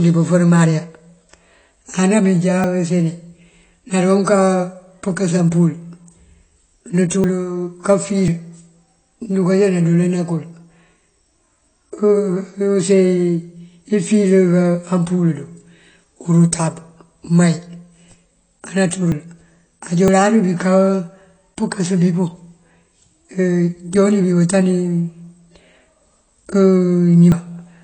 dí maria. Ánabi binjá seni naronka pënkës ampul nënţú wul kafil nëruka já nandoolana kul ifil ampul yun kuruntáb máy ananţúril. Á jola dubi ka pënkës bí pun. Joni bí wëtani ñima